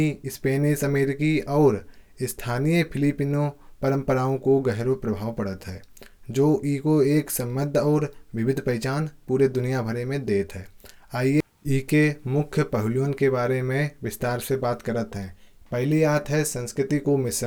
Spanish, American, और स्थलीय Filipino परम्पराओं। का गहरा प्रभाव पड़ता है जो इसे एक सम्बंधित और विविध पहचान पूरे दुनिया में देता है। आइए इसके मुख्य पहलुओं के बारे में विस्तार से बात करते हैं। पहला है संस्कृति का मिश्रण